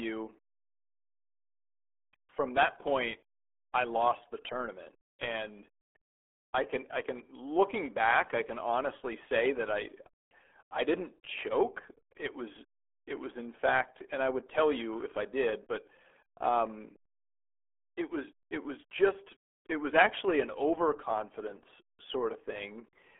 view, from that point, I lost the tournament. And I can I can looking back, I can honestly say that I I didn't choke. It was it was in fact, and I would tell you if I did, but um, it was it was just it was actually an overconfidence sort of thing.